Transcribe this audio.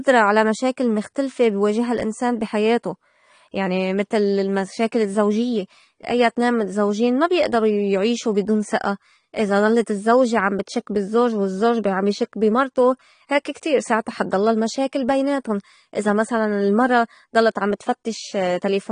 على مشاكل مختلفة بي واجها الإنسان بي حياته يعني متل المشاكل الزوجيّة أيّا تنين متزوجين ما بيئدرو يعيشوا بي دون ثقة إذا ضلّت الزّوجة عم بتشك بالزّوج والزّوج عم بي شك بي مرتو هيك كتير ساعتا حضلّا المشاكل بيناتُن إذا مسلاً المرا ضلّت عم تفتّش تلفون